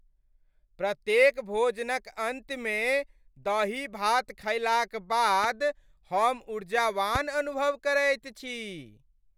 प्रत्येक भोजनक अन्तमे दही भात खयलाक बाद हम ऊर्जावान अनुभव करैत छी।